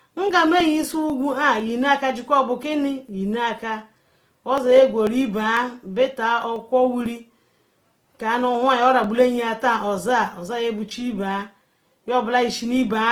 nga eyin nuso yin naker ozi yin guru iban sotal lele okwakwa wiri ka ko wai orabolaji orzi yin buchi iban yobola yeshi nu iben